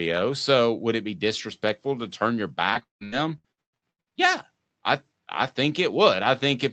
So would it be disrespectful to turn your back on them? Yeah, I I think it would. I think if